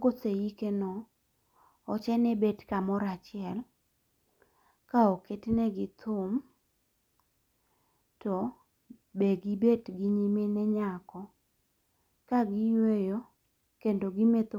kose ike no, oche ne bet kamoro achiel ka oket negi thum to be gibet gi nyimine nyako ka giyueyo kendo gimetho